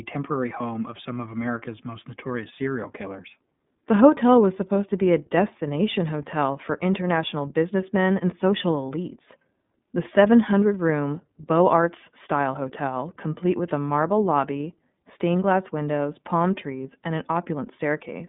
temporary home of some of America's most notorious serial killers. The hotel was supposed to be a destination hotel for international businessmen and social elites. The 700 room Beaux Arts style hotel, complete with a marble lobby, stained glass windows, palm trees, and an opulent staircase.